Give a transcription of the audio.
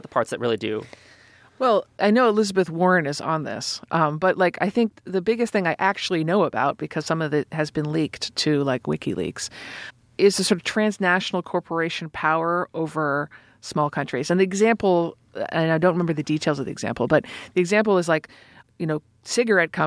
the parts that really do well, I know Elizabeth Warren is on this, um, but like I think the biggest thing I actually know about because some of it has been leaked to like WikiLeaks is the sort of transnational corporation power over small countries. And the example, and I don't remember the details of the example, but the example is like, you know, cigarette